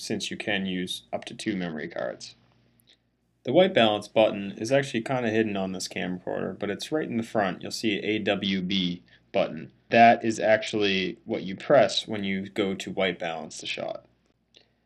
since you can use up to two memory cards. The white balance button is actually kind of hidden on this camcorder, but it's right in the front. You'll see AWB button. That is actually what you press when you go to white balance the shot.